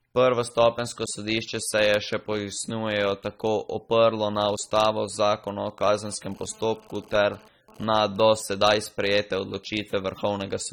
Prvostopenjsko sodišče se je, še pojasnjujejo, tako oprlo na ustavo, zakon o kazenskem postopku ter na do sedaj sprejete odločitve vrhovnega